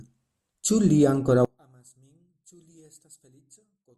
ĉu li ankoraŭ amas min; ĉu li estas feliĉa